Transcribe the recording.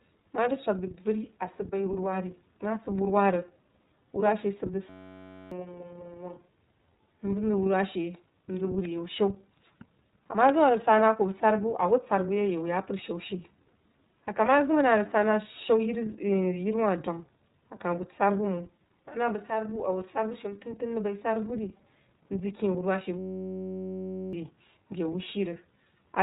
anah zəg swag rig vəri a siib bah wuruwah ri ama sub wuruwah rig wuruwah she siib rig wang nvəm zəg wuhd yau shau awali zəm a rig sah nah bəg sarubuh a wud sarubuh yai a yau vapar a shau she ri akah mah zəm nah arig sau nah bəg shau yiriwah dwang a wuhd surubuh mang manah bəg sarubuh a wuhd sarubuh she ntəin kəin rig bəí sarubuh ri nzəg kye wuruwah she ri bəu wuh shii rag